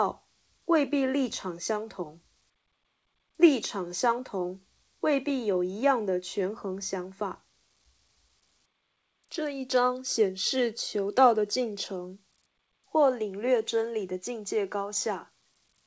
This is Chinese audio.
道，未必立场相同；立场相同，未必有一样的权衡想法。”这一章显示求道的进程，或领略真理的境界高下，